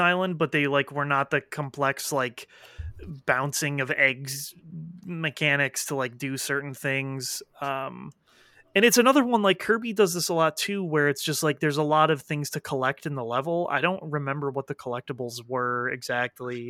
Island, but they like were not the complex like bouncing of eggs mechanics to like do certain things. Um, and it's another one like Kirby does this a lot too, where it's just like there's a lot of things to collect in the level. I don't remember what the collectibles were exactly